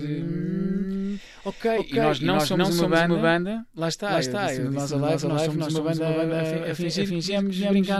Hum, ok, e nós não somos uma banda, lá está, eu disse no Nós live nós somos uma banda a, a, fingir que viemos